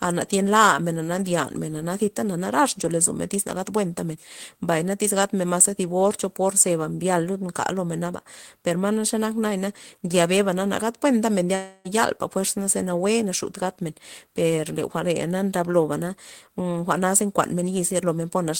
ana tien lamen ana ndyanmen tyta narax ncho lozomen tyz nagat buentana mbay tyz gatmen thib or chop or zeba mbyal lud mkal loba per xenak yana nlya be nagatana beun yalpa fuerzapa nawue naxud gadtem per jwa'reya lo bana jwa'naze nkuan men yiz por lo